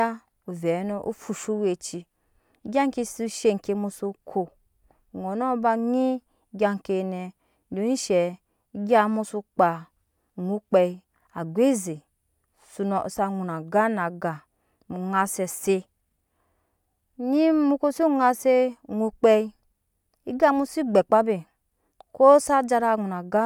ovɛ nɔ ofusha owɛci gya ke si she ke me duk eshɛ egya mu su kpaa onyikpei go eze funa za ŋun agan na aga mu ŋase se inmu kosi naise enyi kpeo egap mu se gbɛkpa be ko sa jara ŋun agannɔ